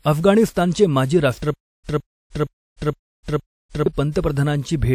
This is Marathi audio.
अफगाणिस्तानचे माजी राष्ट्रपती पंतप्रधानांची भेट